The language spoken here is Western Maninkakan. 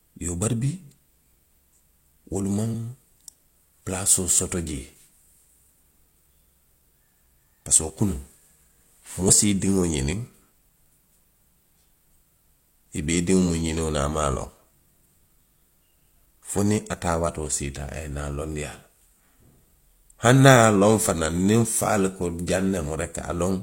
Iyoo bari bii. wolu maŋ palaasoo soto jee. parisiko kunuŋ. moo si i diŋo ňiniŋ, i be i diŋo miŋ xiniŋo la. a maŋ a loŋ. Fo niŋ a taa waatoosiita a ye naa a lonndi a la. hani niŋ a a loŋ fanaŋ, niŋ faalu ko jaŋ nemu reki, a loŋ